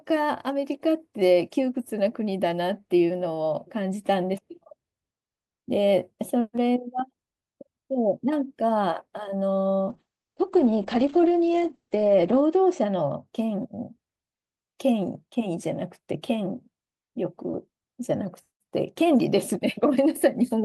かアメリカって窮屈な国だなっていうのを感じたんですよ。で、それそう、なんか、あの、特にカリフォルニアって労働者の権、権、権威じゃなくて、権力じゃなくて、権利ですね。ごめんなさい、日本語